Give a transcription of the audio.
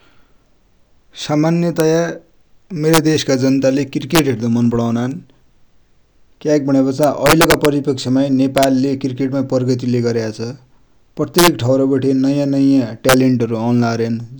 सामन्यतया मेरो देश का जनताले क्रिक्रेट हेर्दु मन परउननु, क्याकि भन्यापछा ऐल का परिपेक्षमाइ नेपाल ले क्रिकेट मा प्रगति ले गर्या छ । प्रतेक ठउर बठे नया नया ट्यालेन्टहरु औनुलार्यानु।